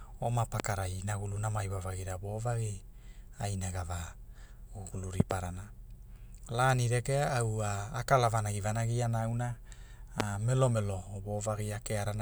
oma pakarai inagulu nama iwavagira wovagi, aina ga va, gugulu riparana, lani rekea au wa, a kala vanagi vanagiana auna, melo melo wo vagi a kearana